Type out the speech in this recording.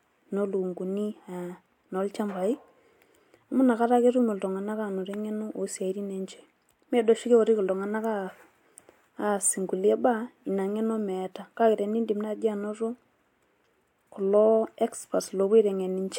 enoo lukunguni , enoo ilchambai amu inakata ake etum iltung`anak anoto eng`eno oo siaitin enye. Mme doi oshi keotiki iltung`anak aas nkulie baa ina ng`eno meeta. Kake tenidim naaji anoto kulo experts oopuo aiteng`en ninche